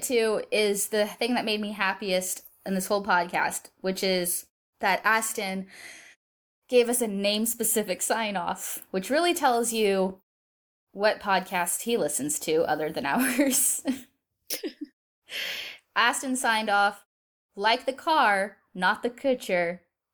to is the thing that made me happiest in this whole podcast, which is that Aston gave us a name specific sign off, which really tells you what podcast he listens to other than ours. Aston signed off like the car, not the Kutcher,